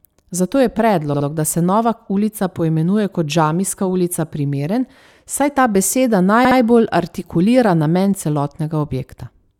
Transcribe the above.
Zato je predlog, da se nova ulica poimenuje kot Džamijska ulica primeren, saj ta beseda najbolj artikulira namen celotnega objekta ...